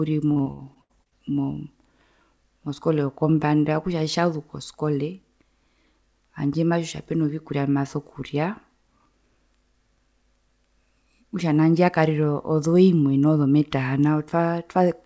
nguri mo mo moskole yokombanda okutja eematjiwa kutja tjazu koskole handje peno vikuria eeye mbimaso kuria okutja handje yakarira ozoimwe noo zoiri zometaha twakondjisa